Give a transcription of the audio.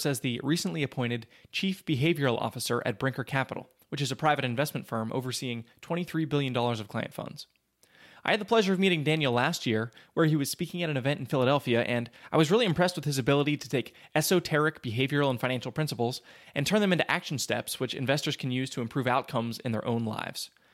as the recently appointed Chief Behavioral Officer at Brinker Capital, which is a private investment firm overseeing $23 billion of client funds. I had the pleasure of meeting Daniel last year, where he was speaking at an event in Philadelphia, and I was really impressed with his ability to take esoteric behavioral and financial principles and turn them into action steps which investors can use to improve outcomes in their own lives.